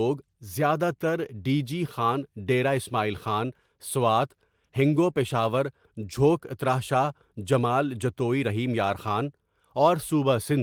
لوگ زیادہ تر ڈی جی خان ڈیرہ اسماعیل خان سوات ہنگو پشاور جھوک اترا شاہ جمال جتوئی رحیم یار خان اور صوبہ سندھ